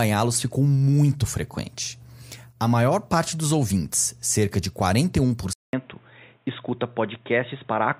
acompanhá-los ficou muito frequente. A maior parte dos ouvintes, cerca de 41%, escuta podcasts para